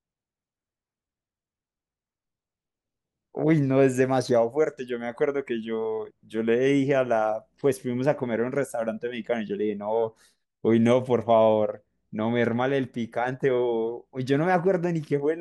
Uy, no, es demasiado fuerte. Yo me acuerdo que yo, yo le dije a la, pues fuimos a comer a un restaurante mexicano y yo le dije, no, uy, no, por favor, no me hermale el picante o, uy, yo no me acuerdo ni qué fue